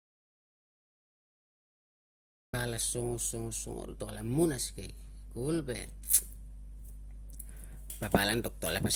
kala songo, songo, songo, tol kala mun asikei kuvul ve papa kala antok ta tol la pasal